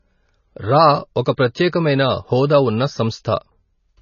రా ఒక ప్రత్యేకమైన హోదా ఉన్న సంస్థ.